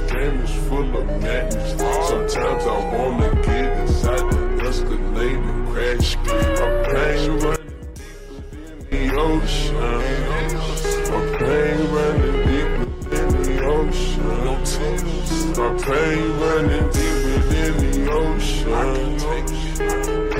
game is full of madness Sometimes I wanna get inside the escalator and crash My pain running deeper than the ocean My pain running deeper than the ocean My plane